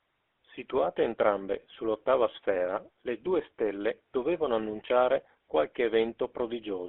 Situate entrambe sull'ottava sfera, le due stelle dovevano annunciare qualche evento prodigioso.